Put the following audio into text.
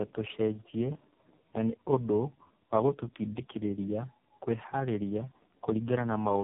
tũchenjie na Nĩ ũndũ wa gũtũtindĩkĩrĩria kwĩharĩrĩria kũringana na maũndũ